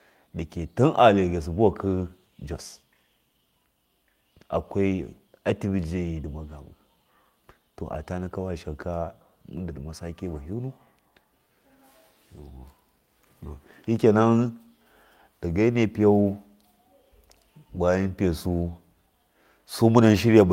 dake tun a lagos buwaki jas akwa a tivija ndima gava tin at ana shashaka munda ɗama sake bahi yunu ndundu shikena dagai mune fiya baya mu fiyasu sumana shirga